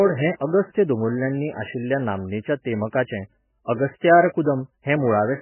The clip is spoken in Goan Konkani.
हें अगस्त्य दोंगुल्ल्यांनी आशिल्ल्या नामनेच्या तेमकाचें, अगस्त्यारकूदम हें मुळावें